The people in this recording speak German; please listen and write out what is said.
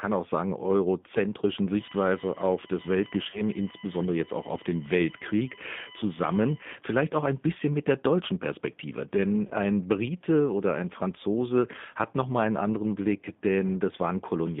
kann auch sagen eurozentrischen Sichtweise auf das Weltgeschehen, insbesondere jetzt auch auf den Weltkrieg, zusammen. Vielleicht auch ein bisschen mit der deutschen Perspektive. Denn ein Brite oder ein Franzose hat nochmal einen anderen Blick, denn das waren